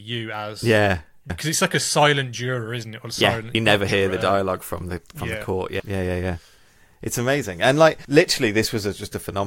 you as yeah. because it's like a silent juror, isn't it? Or silent, you never hear juror. the dialogue from the from yeah. the court. Yeah, yeah, yeah, yeah. It's amazing. And like literally this was a, just a phenomenon.